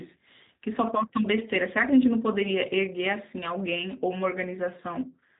que só postam besteira, será que a gente não poderia erguer assim alguém ou uma organização